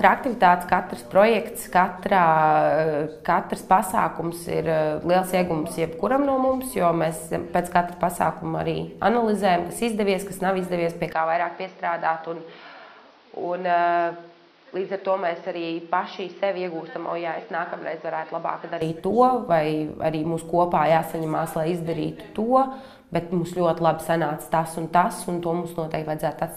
aktivitāte, katrs projekts, katrā, katrs pasākums ir eh, liels iegums jebkuram no mums, jo mēs pēc katra pasākuma arī analizējam, kas izdevies, kas nav izdevies, pie kā vairāk piestrādāt. Un, un, eh, Līdz ar to mēs arī paši sevi iegūstam, o, jā, es nākamreiz varētu labāk darīt to, vai arī mums kopā jāsaņemās, lai izdarītu to, bet mums ļoti labi sanāca tas un tas, un to mums noteikti vajadzētu